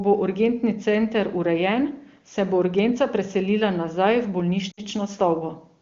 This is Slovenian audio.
bo urgentni center urejen, se bo urgenca preselila nazaj v bolnišnično stavbo.